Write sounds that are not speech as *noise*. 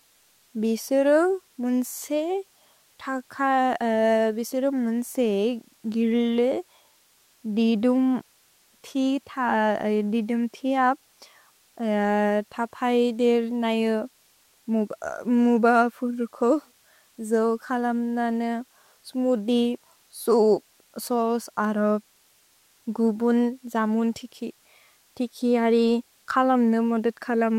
भिसेरो मुन्से तक, बिसेरो मुन्से गिर्ले दिदुम् तिअप् *hesitation* तपै दे नै मुब पुर्खु। द्जौ खलम्ने स्मुदि, सूस् अरोप्, गुबुन्, जमुन् *hesitation* तिकिअरि, खलम्ने मोदत् खलमु।